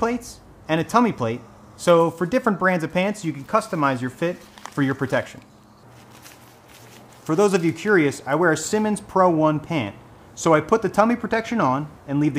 plates and a tummy plate so for different brands of pants, you can customize your fit for your protection. For those of you curious, I wear a Simmons Pro 1 pant. So I put the tummy protection on and leave the